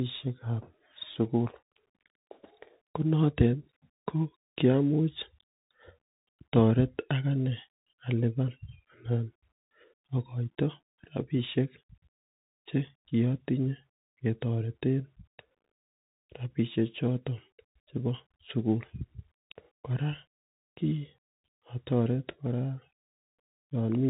rabishekab sukul ko notet ko kiamuch otoret akanee alipan anan okoito rabishek chekiotinye ketoreten rabishek choton chekibo sukul . Koraa kikotoret koraa chekimiten